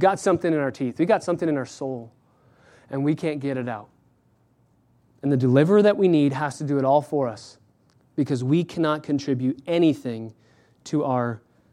got something in our teeth, we've got something in our soul, and we can't get it out. And the deliverer that we need has to do it all for us because we cannot contribute anything to our